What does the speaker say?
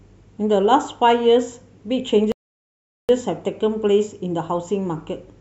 in the last five years big changes have taken place in the housing market